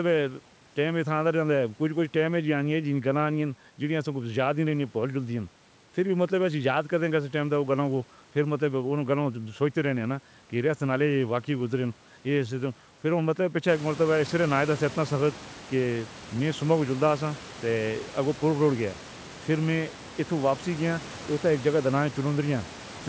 ہے۔ پھر وی مطلب ایسے یاد کر دیسن پھر مطلب اوہ، پھر میں ایہ تو واپسی گیا ایہ تو